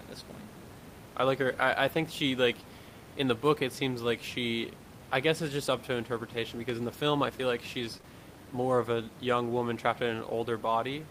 at this point. I like her. I, I think she like in the book it seems like she I guess it's just up to interpretation because in the film I feel like she's more of a young woman trapped in an older body,